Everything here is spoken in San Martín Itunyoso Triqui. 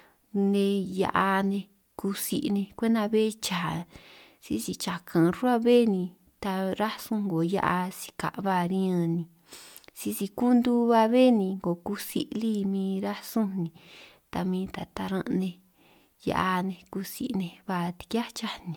nej hia'a nej, kutsi' nej, kwenta bbé chaa sisi chakan rruhua bé ni ta rasun 'ngo hia'a sika' ba riñan ni, sisi kuntu ba bbé ni 'ngo kutsi' lí min ránj súnj ni ta min ta taran' nej hia'a nej kutsi' nej ba tikiá chaj ni.